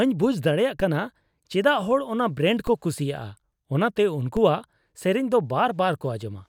ᱵᱟᱹᱧ ᱵᱩᱡᱷ ᱫᱟᱲᱮᱭᱟᱜ ᱠᱟᱱᱟ ᱪᱮᱫᱟᱜ ᱦᱚᱲ ᱚᱱᱟ ᱵᱨᱮᱱᱰ ᱠᱚ ᱠᱩᱥᱤᱭᱟᱜᱼᱟ ᱾ ᱚᱱᱟᱛᱮ ᱩᱱᱠᱩᱣᱟᱜ ᱥᱮᱨᱮᱧ ᱫᱚ ᱵᱟᱨᱵᱟᱨ ᱠᱚ ᱟᱸᱧᱡᱚᱢᱟ ᱾